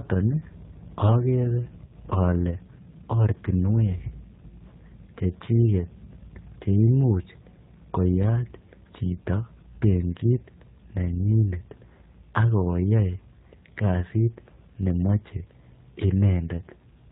chotoon ii agere ale ortinweek che chikeek cheimuuch koyaat chitoo benkiit nenyinet ak koyai kasiit memachei inendet